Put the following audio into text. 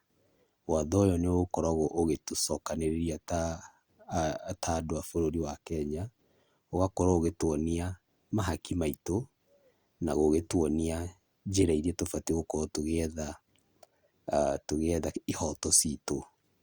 Watho ũyũ nĩ ũkoragwo ũgĩtũcokanĩrĩria ta andũ a bũrũri wa Kenya. Ũgagĩkorwo ũgĩtuonia mahaki maitũ, na gũgĩgĩtuonia njĩra iria tũbatie gũkorwo tũgĩetha ihoto citũ